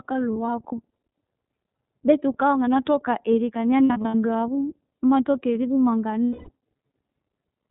bakalwowaku betu wukawanganathoka erikania nabandu abu imwathoka eribya mwangana,